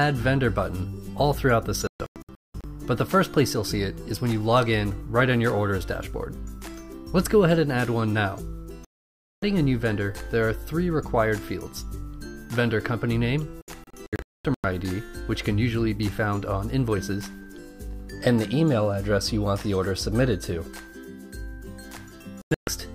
Add Vendor button all throughout the system, but the first place you'll see it is when you log in right on your orders dashboard. Let's go ahead and add one now. adding a new vendor, there are three required fields. Vendor company name, your customer ID, which can usually be found on invoices, and the email address you want the order submitted to. Next,